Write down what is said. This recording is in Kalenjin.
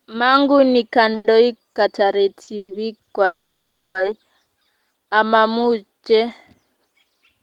Mangune kandoik katareti piik kwai amamche